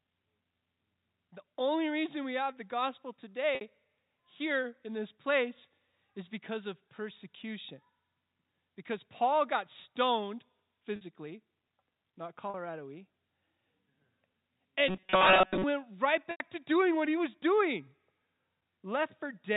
The only reason we have the gospel today here in this place is because of persecution. Because Paul got stoned physically, not Coloradoy, and got up and went right back to doing what he was doing. Left for